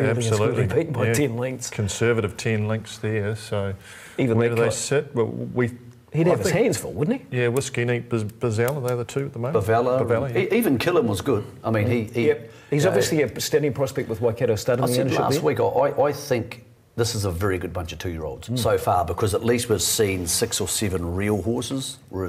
fairly absolutely. beaten by yeah. 10 lengths. Conservative 10 lengths there, so even Where do they sit? Well, we He'd have his hands full, wouldn't he? Yeah, Whiskey Neat, Biz, Bizella, they the two at the moment. Bavella. Bavella yeah. even Killam was good. I mean, he... Mm. he yep. He's uh, obviously a standing prospect with Waikato starting I the said last there. week, I, I, think this is a very good bunch of two-year-olds mm. so far because at least we've seen six or seven real horses, whereas